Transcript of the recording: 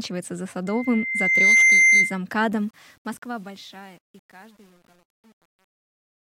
заканчивается за Садовым, за Трешкой или за Москва большая, и каждый ее уголок не похож на другой.